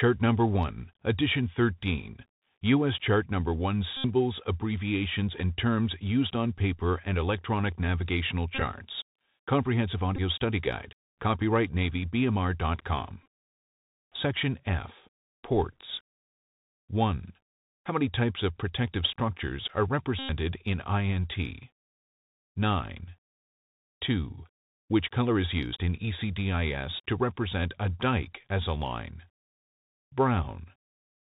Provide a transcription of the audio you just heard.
Chart number 1, edition 13. U.S. Chart number 1 Symbols, Abbreviations, and Terms Used on Paper and Electronic Navigational Charts. Comprehensive Audio Study Guide. Copyright NavyBMR.com. Section F Ports. 1. How many types of protective structures are represented in INT? 9. 2. Which color is used in ECDIS to represent a dike as a line? brown.